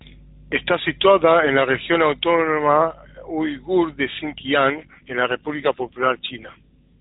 Está situada en la Región Autónoma Uigur de Sinkiang, en la República Popular China.